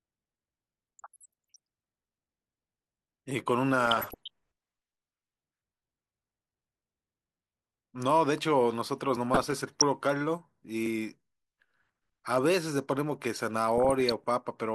Y con una... No, de hecho, nosotros nomás es el puro caldo y A veces le ponemos que zanahoria o papa,